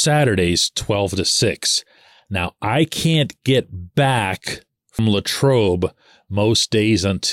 Saturdays, 12 to 6. Now, I can't get back from Latrobe most days